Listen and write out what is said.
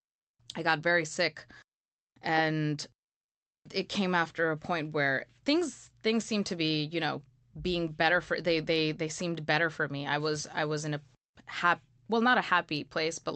I got very sick and it came after a point where things things seemed to be you know being better for they they they seemed better for me i was i was in a hap well not a happy place but